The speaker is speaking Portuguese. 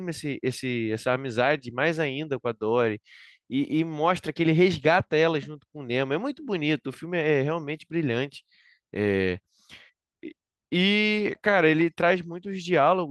esse, esse essa amizade mais ainda com a Dory e, e mostra que ele resgata ela junto com o Nemo. É muito bonito, o filme é realmente brilhante. É, e, cara, ele traz muitos diálogos